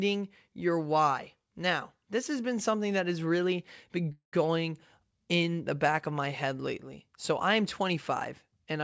your why. Now, this has been something that has really been going in the back of my head lately. So I am 25, and